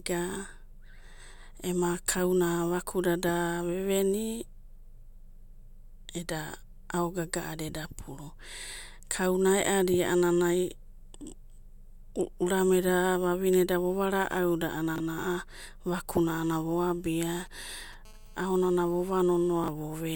ema kauna vakuda da veveni, eda aogaga'ada eda puru. Kauna ae'adi a'ananai urameda vavineda vova nonoa voveni.